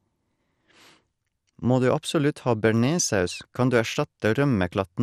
Må du absolutt ha bearnéssaus, kan du erstatte rømmeklatten